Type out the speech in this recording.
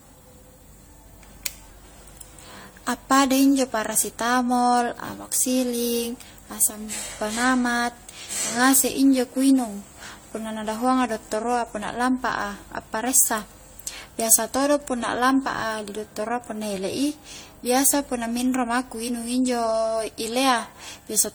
Appada injo parasitamol, amoxiling, asampenamat iyan ngasek injo ku inung punna na dahuanga dottoroa punna aklampa a paressa biasa todo punna lampa a di dottoroa punna elek i biasa punna minro ma ku inung injo ilea biasa